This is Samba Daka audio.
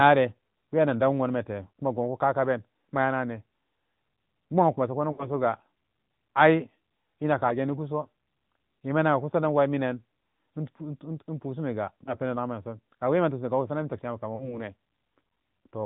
nyare wenan inda wuun wonumate guma gonbo kaka ben mayanagane pbung an kumasakuron gonsoga ai inakkagennigonso yemenanga weyan minan intu-inpusumiga minan pedon ku saron wuunne toh